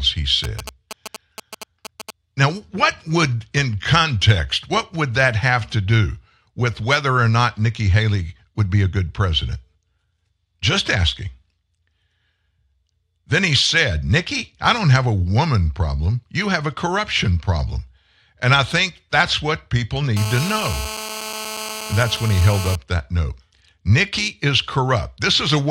he said. Now, what would, in context, what would that have to do with whether or not Nikki Haley would be a good president? Just asking. Then he said, Nikki, I don't have a woman problem. You have a corruption problem. And I think that's what people need to know. And that's when he held up that note. Nikki is corrupt. This is a